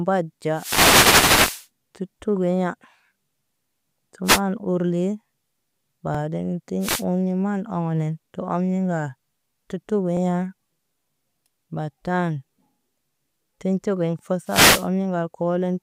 Baden tiŋ uni maan awa nɛn kə ɔl ni ŋga tu togo ɲaa. Baataan tɛn togo ɲaa fasaa tu ɔl ni ŋga kɔlɛn